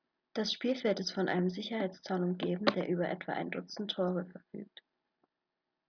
Das Spielfeld ist von einem Sicherheitszaun umgeben, der über etwa ein Dutzend Tore verfügt.